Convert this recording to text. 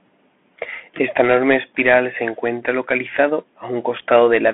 Este enorme espiral se encuentra localizado a un costado de la